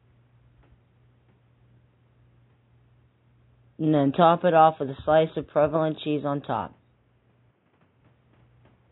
And then top it off with a slice of provolone cheese on top.